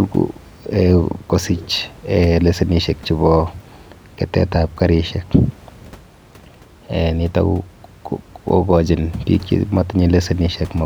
kosich lesenishek chepo ketetap karishek. Nito kokochin biik chemotinye lesenishek